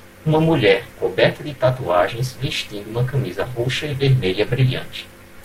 Uma mulher coberta de tatuagens vestindo uma camisa roxa e vermelha brilhante